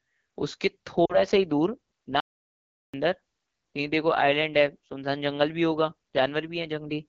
उसके थोड़ा सा ही दूर ना अंदर कहीं देखो आइलैंड है सुनसान जंगल भी होगा जानवर भी हैं जंगली